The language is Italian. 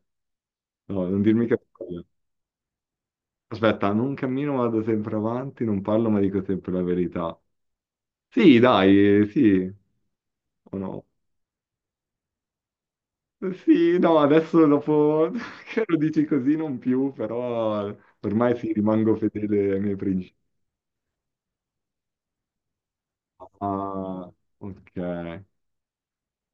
No, non dirmi che... Aspetta, non cammino, vado sempre avanti, non parlo, ma dico sempre la verità. Sì, dai, eh, sì, o no? Eh, Sì, no, adesso dopo che lo dici così non più, però ormai sì, rimango fedele ai miei principi. Ah, ok,